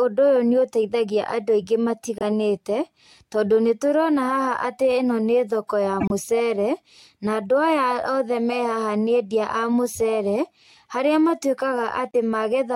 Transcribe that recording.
ũndũ ũyũ nĩũteithagia andũ aingĩ matiganĩte, tondũ nĩtũrona haha atĩ ĩno nĩ thoko ya mũcere, na andũ aya othe me haha nĩ endia a mũcere, harĩa matuĩkaga atĩ magetha